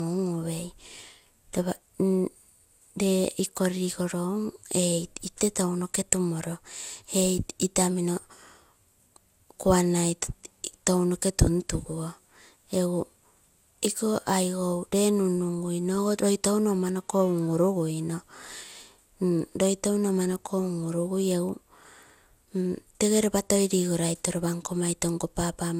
unpa. Tee iko rigoro un ee itaa tounoke tumoro, ee itamino kunai tounoke tun tuguo egu iko aigou lee nun nagai nogo loi touno ama noko un uruguino. Loi touno ama noko un urugui egu tege ropa toi ligoraito nko paap,